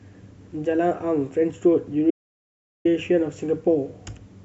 Jalan Awang French Road Eurasian Association of Singapore